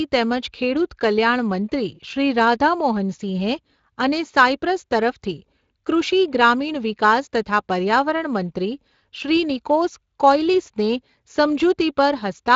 તેમજ ખેડૂત કલ્યાણ મંત્રી શ્રી રાધા મોહન સિંહે અને સાઈપ્રસ તરફથી કૃષિ ગ્રામીણ વિકાસ તથા પર્યાવરણ મંત્રી શ્રી નિકોસ કૌયલિસને સમજૂતી પર